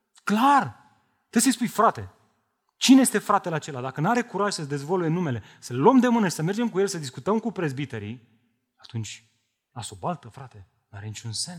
clar, trebuie să-i spui frate. Cine este fratele acela? Dacă nu are curaj să-ți dezvolue numele, să-l luăm de mână și să mergem cu el, să discutăm cu prezbiterii, atunci las o baltă, frate, nu are niciun sens.